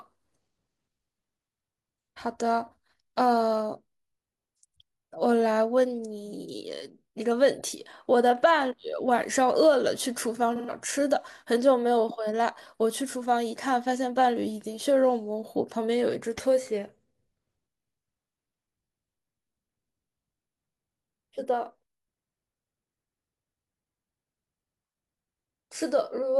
好的，呃，我来问你一个问题：我的伴侣晚上饿了，去厨房吃的，很久没有回来。我去厨房一看，发现伴侣已经血肉模糊，旁边有一只拖鞋。是的，是的，如